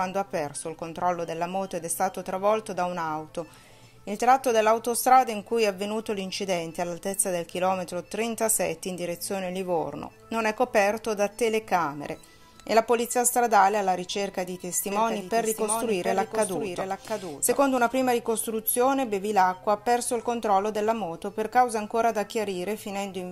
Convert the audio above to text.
quando ha perso il controllo della moto ed è stato travolto da un'auto. Il tratto dell'autostrada in cui è avvenuto l'incidente, all'altezza del chilometro 37 in direzione Livorno, non è coperto da telecamere e la polizia stradale alla ricerca di testimoni per ricostruire l'accaduto. Secondo una prima ricostruzione, Bevilacqua ha perso il controllo della moto per cause ancora da chiarire, finendo